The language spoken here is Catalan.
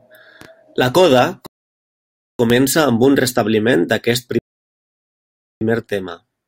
La coda comença amb un restabliment d'aquest primer tema.